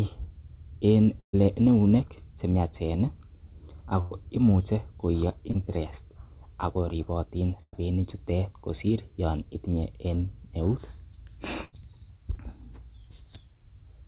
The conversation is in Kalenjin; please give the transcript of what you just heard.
en ele eunek che miachen ago imuche koiye interest ago ripotin rabinik chutet kosir yon itinye en eut.